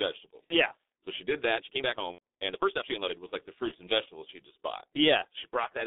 vegetables. Yeah. So she did that, and she came back home, and the first stuff she unloaded was like the fruits and vegetables she just bought. Yeah. So she brought that